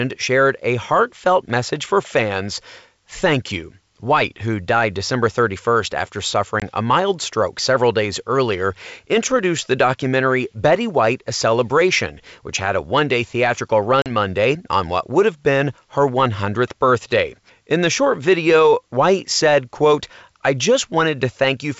shared a heartfelt message for fans Thank you. White, who died December 31st after suffering a mild stroke several days earlier, introduced the documentary Betty White A Celebration, which had a one day theatrical run Monday on what would have been her 100th birthday. In the short video, White said, quote, I just wanted to thank you